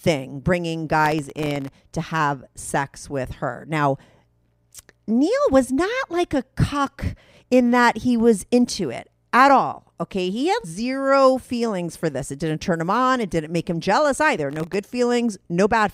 thing, bringing guys in to have sex with her. Now, Neil was not like a cuck in that he was into it at all. Okay, he had zero feelings for this. It didn't turn him on. It didn't make him jealous either. No good feelings, no bad